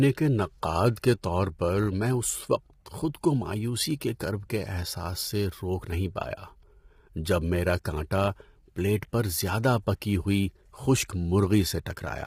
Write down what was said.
کے نقاد کے طور پر، میں اس وقت خود کو مایوسی کے کرب کے احساس سے روک نہیں پایا جب میرا کانٹا پلیٹ پر زیادہ پکی ہوئی خشک مرغی سے ٹکرایا۔